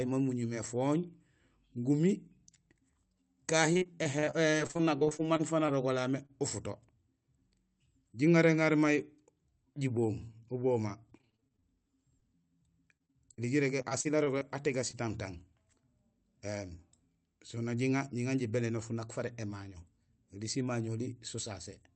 mo muñumé éfooñ gumi kahi éhéhool, fanagool mumaan faan arogoral mé ufuto. Jiŋaréŋaar may jiboom, uboma; éli jirégé; asiil arégé atéga sitantang. So na jiŋa jiŋa jibélénoor funak fara émaño. Oli simaño oli so sasé